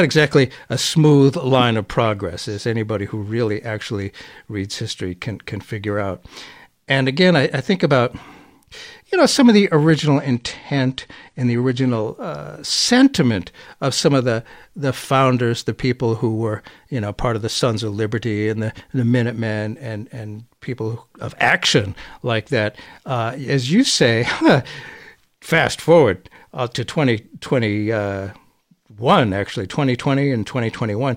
exactly a smooth line of progress, as anybody who really actually reads history can can figure out. And again, I, I think about you know some of the original intent and the original uh, sentiment of some of the the founders, the people who were you know part of the Sons of Liberty and the, the Minutemen and and people of action like that. Uh, as you say, fast forward uh, to 2020. Uh, one actually 2020 and 2021